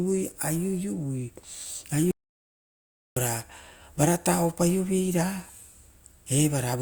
aioiovoi ora ora vara taropaioveira evara aue